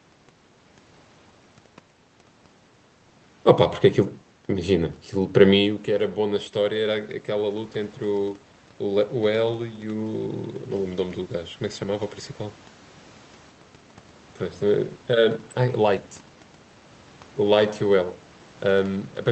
Opa, porque aquilo, imagina, aquilo para mim o que era bom na história era aquela luta entre o, o, Le- o L e o. Não lembro o nome do gajo. Como é que se chamava o principal? Pois, também- ah, ai, Light. O Light e o L. Um, a partir